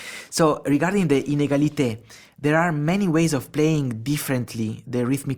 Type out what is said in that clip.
So regarding the inégalité, there are many ways of playing differently the rhythmically